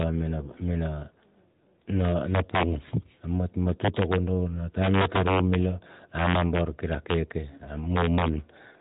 mena mena na na pung. A matmatut takondo a taem latar um mila, amambar kira keke, amumun